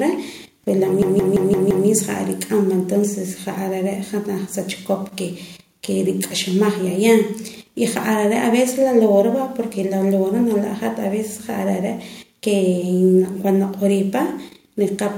reh pues la miis ja'ar nrik'am ja'ar are' janaj sa chikop ke nrik'axamaj ya ya y ja'ara re' la loora avece verda porke la loora ke lal loora nala' hat ja'ar are' cuando naq'or'ee pa nriqa